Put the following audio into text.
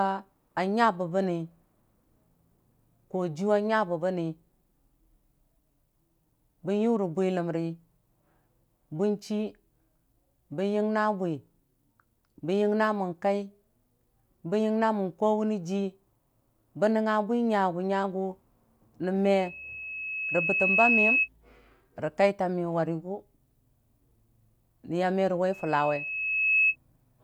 a nya bəbənni kojiyʊ a nya bəbənni bənyu ri bwiləmi bənci bən yi ngna bwi bən yingna kowu nijii bən nangnga bwi nyagu nyagu nən me no jitəmea gu- nyagu nən me no jitimla miyam rikai ta miyʊ warigu nyamere wai fulawe